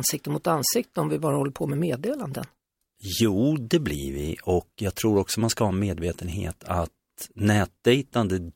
ansikte mot ansikte om vi bara håller på med meddelanden? Jo, det blir vi och jag tror också man ska ha en medvetenhet att nätdejtande